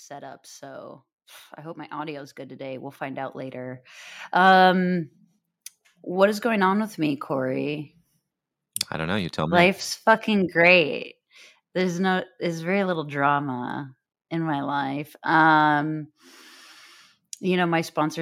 setup, so I hope my audio is good today. We'll find out later. Um what is going on with me, Corey? I don't know. You tell me. Life's fucking great. There's no, there's very little drama in my life. Um, you know, my sponsor